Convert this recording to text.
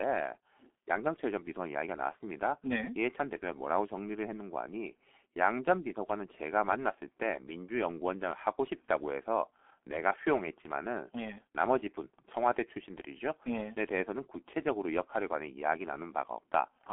양장철 전 비서관 이야기가 나왔습니다. 네. 이해찬 대표가 뭐라고 정리를 했는고 하니양 전 비서관은 제가 만났을 때 민주연구원장을 하고 싶다고 해서 내가 수용했지만은 예. 나머지 분 청와대 출신들이죠. 예. 네. 에 대해서는 구체적으로 역할에 관해 이야기 나눈 바가 없다.